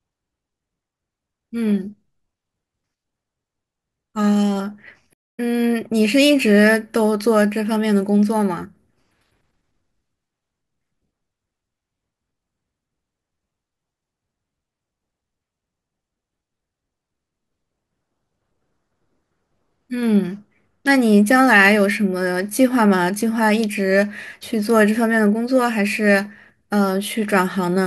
嗯啊，嗯，你是一直都做这方面的工作吗？嗯，那你将来有什么计划吗？计划一直去做这方面的工作，还是呃去转行呢？